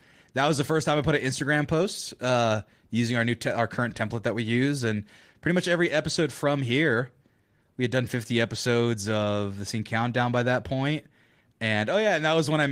That was the first time I put an Instagram post uh, using our new te- our current template that we use, and pretty much every episode from here, we had done 50 episodes of the scene countdown by that point. And oh yeah, and that was when I